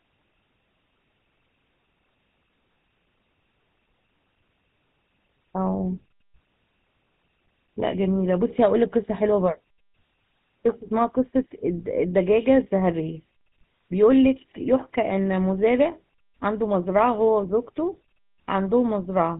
اه لا جميلة بصي هقولك قصة حلوة برضه قصة اسمها قصة الد- الدجاجة الذهبية بيقول لك يحكى ان مزارع عنده مزرعه هو وزوجته عندهم مزرعه